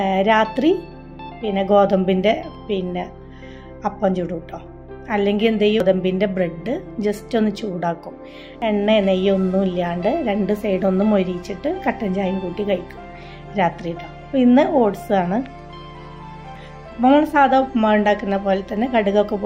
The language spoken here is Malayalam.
രാത്രി പിന്നെ ഗോതമ്പിൻ്റെ പിന്നെ അപ്പം ചൂടും കേട്ടോ അല്ലെങ്കിൽ എന്ത് ചെയ്യും ഗോതമ്പിൻ്റെ ബ്രെഡ് ജസ്റ്റ് ഒന്ന് ചൂടാക്കും എണ്ണ ഒന്നും ഇല്ലാണ്ട് രണ്ട് സൈഡൊന്നും മൊരിയിച്ചിട്ട് കട്ടൻ ചായയും കൂട്ടി കഴിക്കും രാത്രി കേട്ടോ അപ്പോൾ ഇന്ന് ഓട്സ് ആണ് നമ്മൾ സാധാ ഉപ്പുമാ ഉണ്ടാക്കുന്ന പോലെ തന്നെ കടുകൊക്കെ